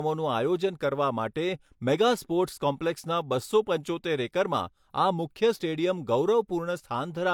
આયોજન કરવા માટે, મેગા સ્પોર્ટ્સ કોમ્પ્લેક્સના બસો પંચોતેર એકરમાં આ મુખ્ય સ્ટેડિયમ ગૌરવપૂર્ણ સ્થાન